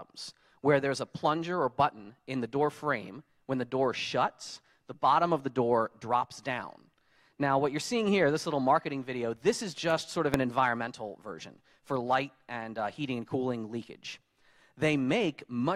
bottoms where there's a plunger or button in the door frame. When the door shuts, the bottom of the door drops down. Now, what you're seeing here, this little marketing video, this is just sort of an environmental version for light and uh, heating and cooling leakage. They make much